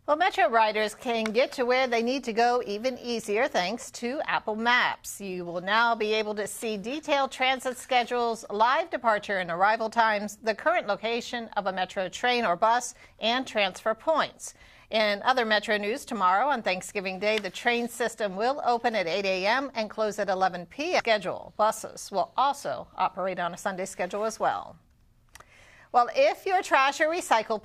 Well, Metro riders can get to where they need to go even easier thanks to Apple Maps. You will now be able to see detailed transit schedules, live departure and arrival times, the current location of a Metro train or bus, and transfer points. In other Metro news, tomorrow on Thanksgiving Day, the train system will open at 8 a.m. and close at 11 p.m. schedule. Buses will also operate on a Sunday schedule as well. Well, if your trash or recycle